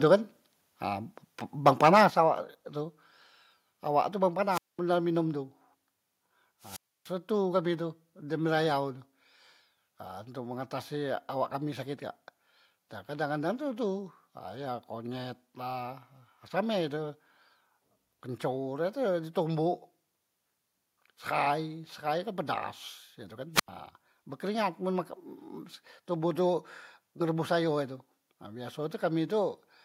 tu kan ha bepanas awak tu, awak tu bepanas men la minum tu, tu kami tu dem berayau tu ha ntok mengatasi awak kami sakit kak, na kadang- kadang tu tuh ha konyet la, same tu kencor, ha tu di tombok, sehai, sehai kan pedas ye tu kan bekeringat men mak toboh tu berebos ayo e tu, nah biaso tu kami tu